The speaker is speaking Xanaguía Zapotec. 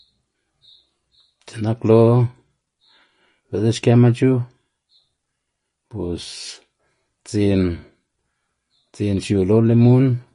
C̲h̲e nak lo bi'ltsa xkëma c̲h̲u bos dzin dzin xiu lo limon